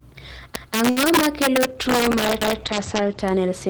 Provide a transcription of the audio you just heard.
Ang�o ma kelo tuo mar tarsal tunnel syndrome?